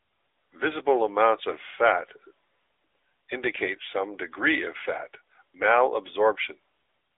Visible amounts of fat indicate some degree of fat malabsorption.